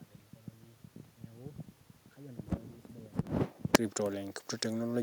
technology